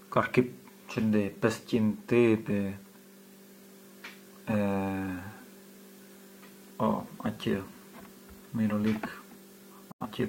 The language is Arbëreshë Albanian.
qualchi çë di, pes qint tipi, oh aqë, ngë më vjen, aqë